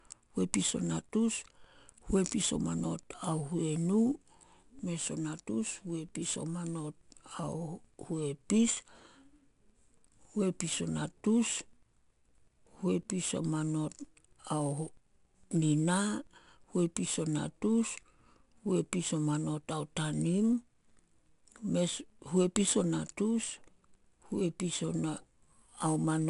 huepis o natus huepis o manot ao huenu, huepis o natus huepis o manot ao huepis, huepis o natus huepis o manot ao nina, huepis o natus huepis o manot ao tanim, huepis o natus, huepis o natus